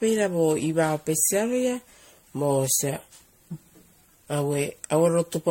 vo iva opesiaroia vosa osia auero kovoara